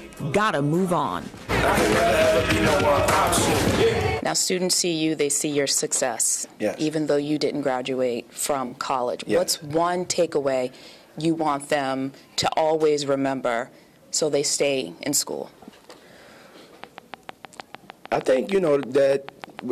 Gotta Move On. Now, students see you, they see your success, yes. even though you didn't graduate from college. Yes. What's one takeaway you want them to always remember so they stay in school? I think, you know, that